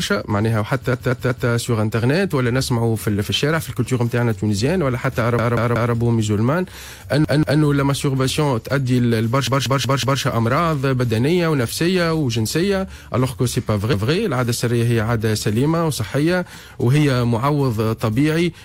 برشا معناها وحتى سوغ انترنت ولا نسمعوا في, الشارع في الكولتور نتاعنا التونسيان ولا حتى عربو ميزولمان انه لا ماسورباسيون تؤدي لبرشا امراض بدنيه ونفسيه وجنسيه الوغ كو سي با فغي العاده السريه هي عاده سليمه وصحيه وهي معوض طبيعي